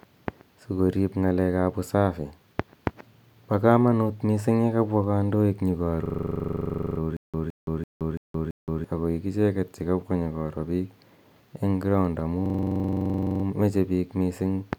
si koriip ng'aleek ap usafi. Pa kamanuut missing' ye kapwa kandoiik nyu ko arorchi Akoik icheget che kapwa nyi koro piik eng ground amu mache piik missing'